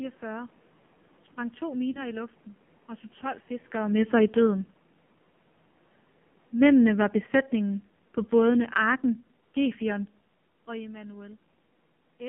1944 sprang to miner i luften og tog 12 fiskere med sig i døden. Mændene var besætningen på bådene Arken, Gefion og Emmanuel.